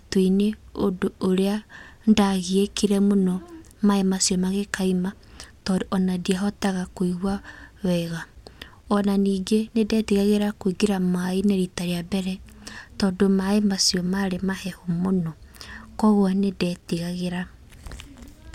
matũ-inĩ ũndũ ũrĩa nĩndagiĩkire mũno maĩ macio mangĩkauma, tondũ ona ndiahotaga kũigua wega, o na ningĩ nĩ ndetigagĩra kũingĩra maĩ-inĩ rita rĩa mbere tondũ maĩ macio marĩ mahehu mũno kũguo nĩ ndetigagĩra.